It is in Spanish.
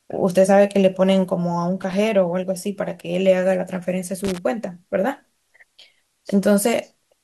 usted sabe que le ponen como a un cajero o algo así para que él le haga la transferencia a su cuenta, ¿verdad? Entonces,